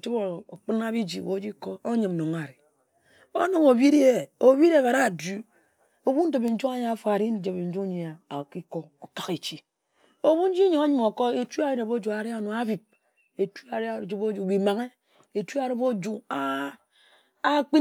ochibe okpan-na biji we oji ko ka we yim nong ari. O-nok obhi-ri-ye, obhi-ri e-bhat a due. O-bu n-dip nju ari ndip nju yee okiko, okak echi. O-bu n-ye o-yim o-ko, etue a-rip-oju a bib, etuw a-rip-oju akpin-na-ekpin